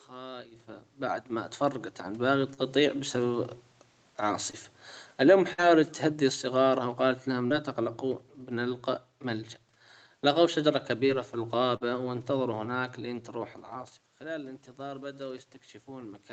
خايفة بعد ما تفرقت عن باقي القطيع بسبب عاصفة الام حاولت تهدي صغارها و قالت لهم لا تقلقوا بنلقى ملجأ لقوا شجرة كبيرة في الغابة وانتظروا هناك لين تروح العاصفة خلال الانتظار بدأوا يستكشفون المكان